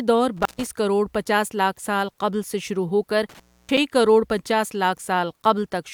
دور کروڑ پچاس لاکھ سال قبل سے شروع ہو کر چھ کروڑ پنچاس لاکھ سال قبل تک